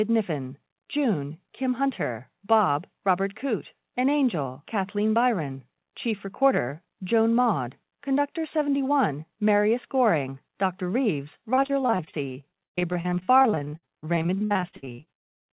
Niven, June, Kim Hunter, Bob, Robert Coote, An Angel, Kathleen Byron, Chief Recorder, Joan Maude, Conductor 71, Marius Goring, Dr. Reeves, Roger Livesey, Abraham Farland. Raymond Massey.